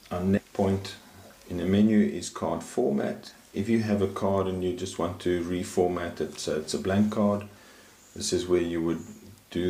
our next point in the menu is card format. If you have a card and you just want to reformat it so it's a blank card, this is where you would do